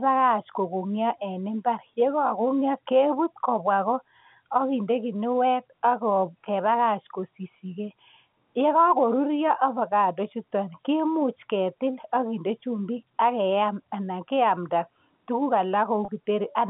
kepakach kokong'yo, e imbar. Yekakokog'yo kebut kobwa ko. Ak kinde kinuet ak kepakach kosishikei. Yekakoruryo ovacado chutok kemuch ketil ak kinde chumbik, ak keam anan keamta tukuk alak cheu kitheri